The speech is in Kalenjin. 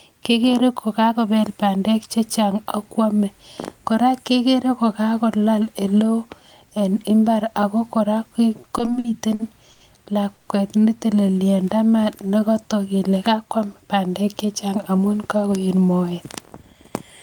kegere kokakobel bandek chechang' akwome kora kegere kokakolal eleo en imbaar ako kora komiten lakwet neteleli en taban negotok kole kakwam bandek chechang' amun kakoet moet